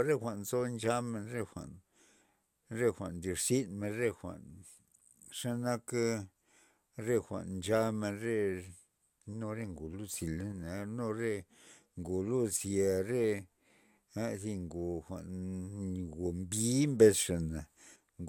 re jwa'n nzo nche gabmen re jwa'n re jwa'n nlirzyn men re jwa'n xanak re jwa'n nchamen re nu re ngo lo zila na nu re ngo lo zya re zi ngo, ngo mbi mbesxana